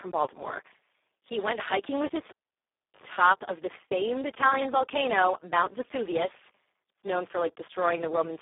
from Baltimore? He went hiking with his top of the famed Italian volcano, Mount Vesuvius. It's known for like destroying the Roman